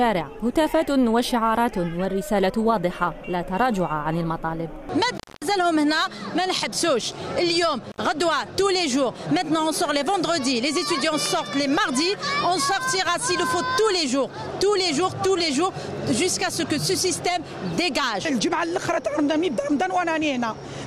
الشارع هتافات وشعارات والرسالة واضحة لا تراجع عن المطالب مادة مازالهم هنا ما نحبسوش اليوم غدوة تولي les jours maintenant on sort les vendredis les étudiants sortent les mardis on sortira s'il le faut tous les jours tous les jours tous les jours jusqu'à ce que ce système dégage الجمعة الأخرى تاع رمضان يبدا رمضان وأنا هنا